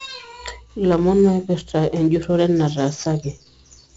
Ilomon oipirta ejurore natasaki